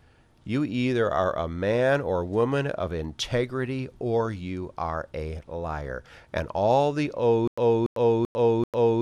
You either are a man or woman of integrity or you are a liar. And all the oaths